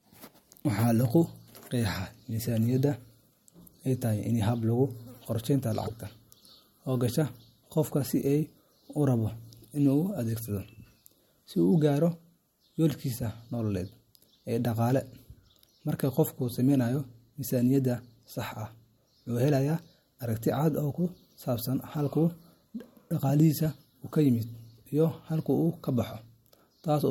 Waxaa lagu qeexaa in miisaaniyaddu tahay hab lagu qorsheeyo lacagta soo gasha qofka iyo sida uu u rabbo inuu u adeegsado si uu u gaaro yoolkiisa nololeed ee dhaqaale. Marka qofku sameeyo miisaaniyad sax ah, wuxuu helayaa aragti cad oo ku saabsan halka uu dhaqaalihiisu ka yimaado iyo halka uu ka baxo, taasoo